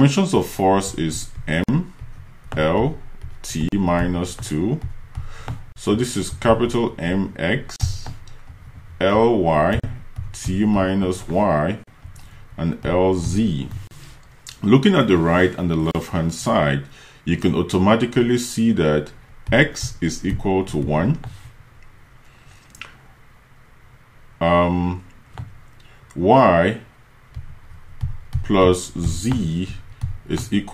dimensions of force is m, l, t minus 2. So this is capital mx, ly, minus y, and lz. Looking at the right and the left hand side, you can automatically see that x is equal to 1. Um, y plus z is equal